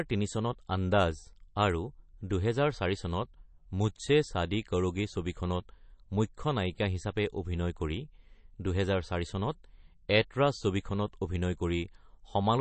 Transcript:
চনত আন্দাজ আৰু ২০০৪ চনত মুঝসে ছাদী কাৰোগী ছবিখনত মুখ্য নায়িকা হিচাপে অভিনয় কৰি ২০০৪ চনত এতৰাজ ছবিখনত অভিনয় কৰি